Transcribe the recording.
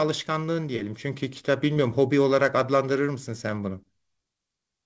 alışkanlığın diyelim. Çünkü kitap bilmiyorum. Hobi olarak adlandırır mısın sen bunu?